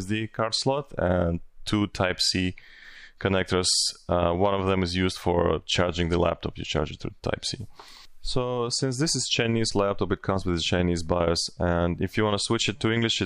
SD card slot and two type C connectors. Uh, one of them is used for charging the laptop, you charge it through type C. So since this is Chinese laptop, it comes with a Chinese BIOS and if you want to switch it to English,